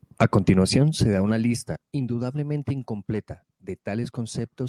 A continuación se da una lista —indudablemente incompleta— de tales conceptos